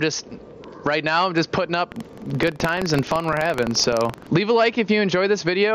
just right now I'm just putting up good times and fun we're having. So, leave a like if you enjoy this video.